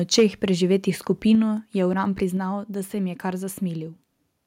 nočeh, preživetih s skupino, je Uran priznal, da se jim je kar zasmilil.